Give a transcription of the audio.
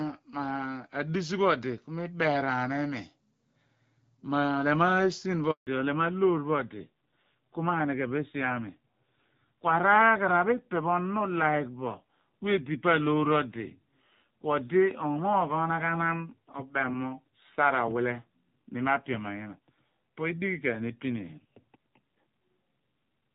ma adizu pho odi ku iberaan limi mo olem esin pho odi r´olem aloor pho odi ku m´anighe bu esi odi ku araaghara pho ipe na u|like bio ku edi pa loor odi ku odi omoogh onaghanan ibem mo sar awile mi ma pioman nyina po i/dighi ken ni pinieeny